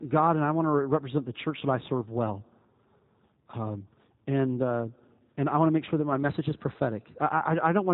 God and I want to re- represent the church that I serve well. Um, and, uh, and I want to make sure that my message is prophetic. I, I, I don't want